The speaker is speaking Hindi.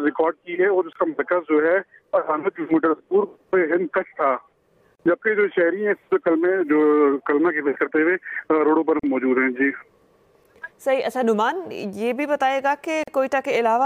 रिकॉर्ड की है और उसका मरकज जो है अठानवे किलोमीटर पूर्व हिंद कच्छ था जबकि जो शहरी हैं तो कल में जो कलमा की बात करते हुए रोडों पर मौजूद हैं जी सही अच्छा नुमान ये भी बताएगा कि कोयटा के अलावा